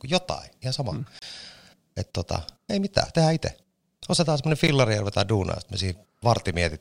kuin jotain, ihan sama. Mm. Että tota, ei mitään, tehdään itse. Osataan semmoinen fillari ja ruvetaan duunaa. Sitten me siinä vartti mietittiin